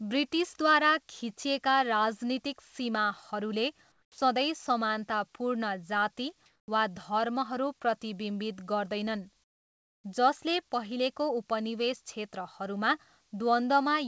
ब्रिटिसद्वारा खिचिएका राजनीतिक सीमाहरूले सधैँ समानतापूर्ण जाति वा धर्महरू प्रतिबिम्बित गर्दैनन्, जसले पहिलेको उपनिवेश क्षेत्रहरूमा द्वन्द्वमा